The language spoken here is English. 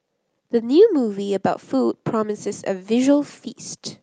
the new movie about food promises a visual feast